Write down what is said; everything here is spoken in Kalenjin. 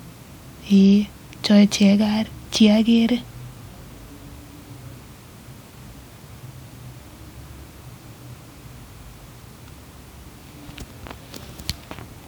chotok Che agere